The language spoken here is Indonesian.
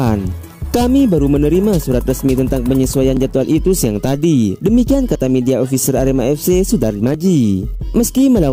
Kami baru menerima surat resmi tentang penyesuaian jadwal itu siang tadi. Demikian kata media officer Arema FC Sudarmaji. Meski melawan